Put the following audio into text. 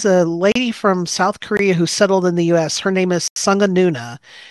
a lady from South Korea who settled in the U.S. Her name is Sunga Nuna,